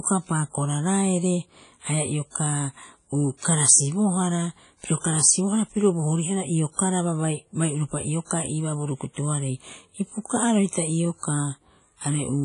iokaa paakora raere. Haia ioka karasibohara, piro karasibohara pirio bo horihara iokaraba bai- bai'uropa iokaa iibaa bo rukutuarei. Ipuka'aro hita iokaa are